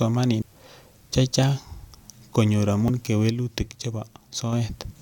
kipsomaninik chechang' konyor amun kewelutik chebo soet.